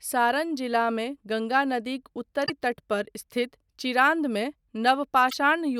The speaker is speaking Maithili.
सारण जिलामे, गङ्गा नदीक उत्तरी तटपर स्थित चिरान्दमे, नवपाषाण